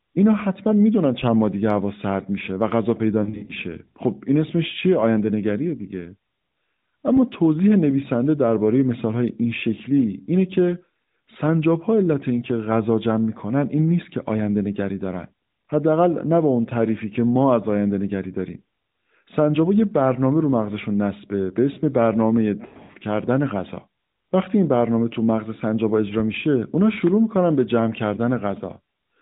اینا حتما میدونن چند ماه دیگه هوا سرد میشه و غذا پیدا نمیشه خب این اسمش چیه آینده نگریه دیگه اما توضیح نویسنده درباره مثال های این شکلی اینه که سنجاب ها علت اینکه غذا جمع میکنن این نیست که آینده نگری دارن حداقل نه با اون تعریفی که ما از آینده نگری داریم سنجابا یه برنامه رو مغزشون نسبه به اسم برنامه دفع کردن غذا وقتی این برنامه تو مغز سنجابا اجرا میشه اونا شروع میکنن به جمع کردن غذا